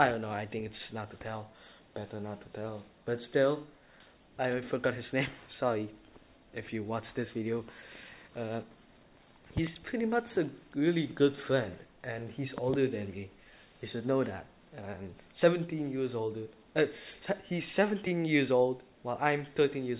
I don't know, I think it's not to tell. Better not to tell. But still, I forgot his name. Sorry if you watch this video. Uh, he's pretty much a really good friend, and he's older than me. You should know that. And 17 years older. Uh, he's 17 years old, while I'm 13 years